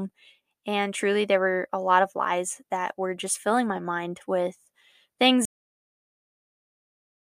And truly, there were a lot of lies that were just filling my mind with things